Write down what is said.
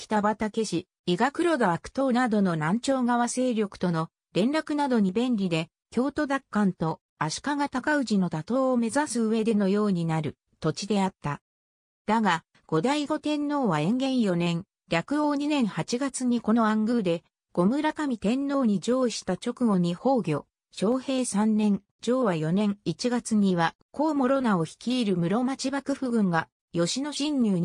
北畠氏、伊賀黒田悪党などの南朝側勢力との連絡などに便利で、京都奪還と足利尊氏の打倒を目指す上でのようになる土地であった。だが、後醍醐天皇は延元四年、略王二年八月にこの暗宮で、小村上天皇に上位した直後に崩御、昌平三年、上和四年一月には、高諸名を率いる室町幕府軍が、吉野侵入に